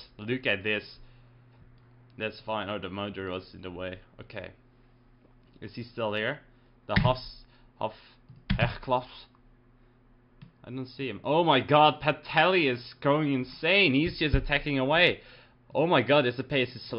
Look at this. That's fine. Oh, the murderer was in the way. Okay. Is he still here? The Hofs... Hof... Herklops? I don't see him. Oh my god, Patelli is going insane. He's just attacking away. Oh my god, is the pace is slow